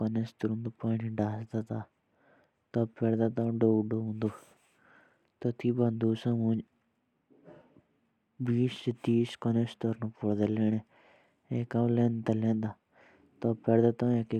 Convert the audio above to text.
जाती।